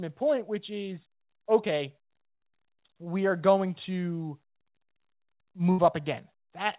point, which is okay, we are going to move up again. That